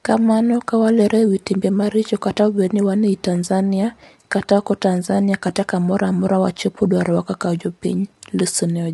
"kamano kawalero e wi timbe maricho kata obed ni wan e i Tanzania, kata oko Tanzania kata kamoro amora wachopo dwarowa kaka jopiny," Lissu ne